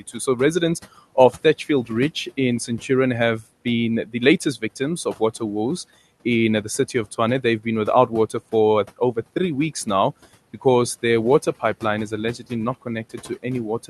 So residents of Thatchfield Ridge in Centurion have been the latest victims victims of water woes in uh, the city of Tshwane. They've been without water for over three weeks now because their water pipeline is allegedly not connected to any water